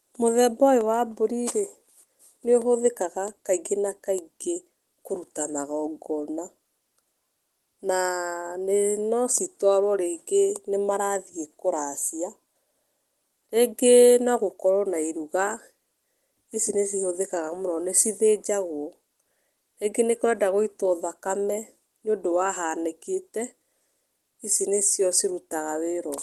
Mũthemba ũyũ wa mbũri rĩ nĩ ũhũthikaga kaingi na kaingi kũruta magongona. Na no citwarwo rĩngĩ nĩ marathiĩ kuracia, rĩngĩ no gũkorwo na iruga ici nĩ cihũthĩkaga mũno nĩ cithĩnjagwo. Rĩngĩ nĩ kũrenda gũitwo thakame nĩ ũndũ wa hanĩkĩte ici nicio cirutaga wĩra